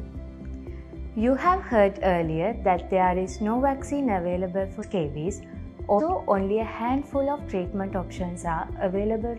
You have heard earlier that there is no vaccine available for scabies, also, only a handful of treatment options are available